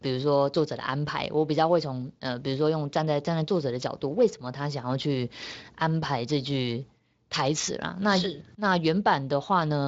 比如说作者的安排，我比较会从呃，比如说用站在站在作者的角度，为什么他想要去安排这句台词啦？那那原版的话呢？